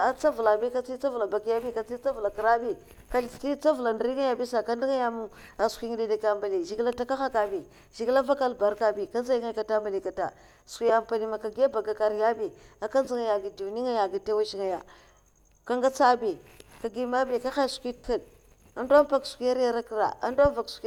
ntsaval bi ka nsti ntsaval baki ya bi ka ntsi tsaval kra bi ka ntsi ntsavala ndri ngaya bi sa ka ndangaya askwi ngide kye'kya am mbali zhigile n'takahaka bi zhigle ada vak albarka bi. kada nzay ngaya kata mbali kata skwi ampani mana ka giya ba aka ga nriya bi aka nzay ngaya agad duniy ngaya anta tawashngaya ka ngecha bi ka gui me bi ka nhash skwihi nte had, ndo vak skwiya nri ara kra, noa vak